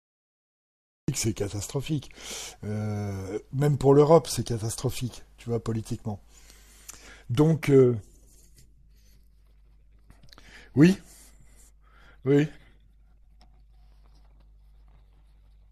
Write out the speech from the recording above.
c'est catastrophique. Euh, même pour l'Europe, c'est catastrophique, tu vois, politiquement. Donc, euh, oui, oui,